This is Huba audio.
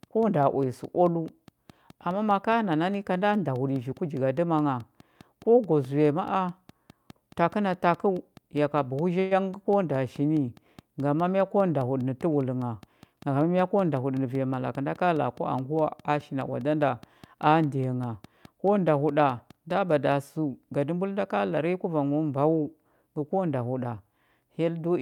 ko nda uya sə oaləu ama maka na nani ka nda ndahuɗə nji ku jigadəma ngha ko gwa zuya ma a takə na takəu ya buhu zhang ngə ko nda shi ni ngama mya ko ndahuɗə nə təwul ngha ngama mya ko ndahuɗə nə vanya malakə da ka la a ku anguwa a shi na oada nda shi na oada nda ndiya gha ko ndahuɗa nda bada səu gadəmbul nda ka la a kuvangho mbawu gə ko ndahuɗa hyell do i